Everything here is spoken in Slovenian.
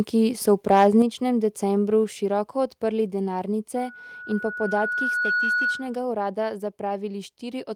so v prazničnem decembru široko odprli denarnice in po podatkih statističnega urada zapravili štiri